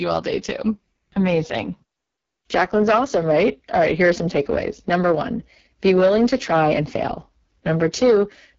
you all day too. Amazing. Jaclyn's awesome, right? All right, here are some takeaways. Number one, be willing to try and fail. Number two,